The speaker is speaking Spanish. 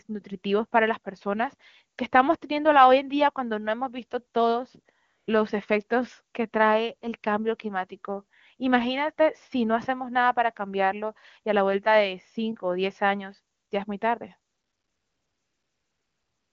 nutritivos para las personas, que estamos teniéndola hoy en día cuando no hemos visto todos los efectos que trae el cambio climático. Imagínate si no hacemos nada para cambiarlo y a la vuelta de 5 o 10 años ya es muy tarde.